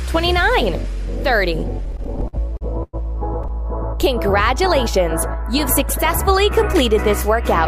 29, 30. Congratulations! You've successfully completed this workout.